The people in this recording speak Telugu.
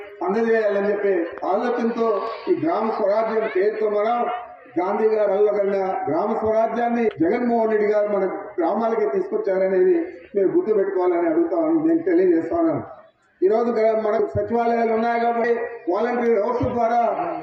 అందజేయాలని చెప్పి ఆలోచనతో ఈ గ్రామ స్వరాజ్యం పేరుతో మనం గాంధీ గారు కళ్ళ కళ్ళ గ్రామ స్వరాజ్యాన్ని జగన్మోహన్ రెడ్డి గారు మన గ్రామాలకి తీసుకొచ్చారనేది మీరు గుర్తు పెట్టుకోవాలని అడుగుతామని నేను తెలియజేస్తాను ఈరోజు మనకు సచివాలయాలు ఉన్నాయి కాబట్టి వాలంటీర్ హౌస్ ద్వారా